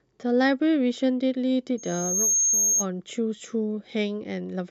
the library did a roadshow on Chew Choo Heng and